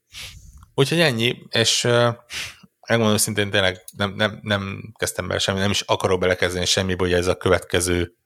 Úgyhogy ennyi, és uh, megmondom szintén, tényleg nem, nem, nem kezdtem bele semmi, nem is akarok belekezdeni semmi hogy ez a következő